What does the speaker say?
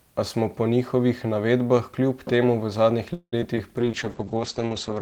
A smo po njihovih navedbah kljub temu v zadnjih letih priča pogostemu